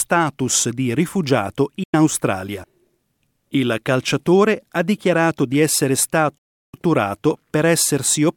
status di rifugiato in Australia. Il calciatore ha dichiarato di essere stato torturato per essersi